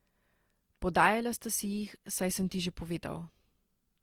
Podajala sta si jih, saj sem ti že povedal.